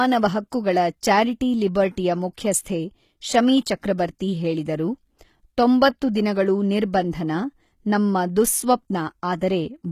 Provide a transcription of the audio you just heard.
ಮಾನವ ಹಕ್ಕುಗಳ ಚಾರಿಟಿ ಲಿಬರ್ಟಿಯ ಮುಖ್ಯಸ್ಥೆ ಶಮಿ ಚಕ್ರಬರ್ತಿ ಹೇಳಿದರು: ತೊಂಬತ್ತು ದಿನಗಳು ನಿರ್ಬಂಧನ - ನಮ್ಮ ದುಃಸ್ವಪ್ನ ಆದರೆ